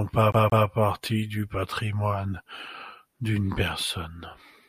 pas partie du patrimoine d'une personne.